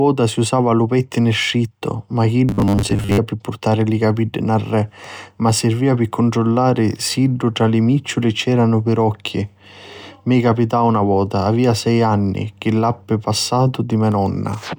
vota si usava lu pettini strittu, ma chiddu nun sirvia pi purtariti li capiddi narrè ma sirvia pi cuntrullari siddu tra li micciuli c'eranu pirocchi. Mi capitau na vota, avia sei anni, chi l'appi passatu di me nonna.